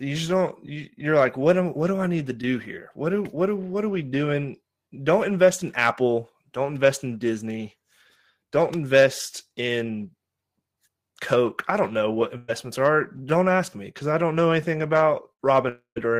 you just don't. You, are like, what am? What do I need to do here? What do? What do? What are we doing? Don't invest in Apple. Don't invest in Disney. Don't invest in Coke. I don't know what investments are. Don't ask me because I don't know anything about Robinhood or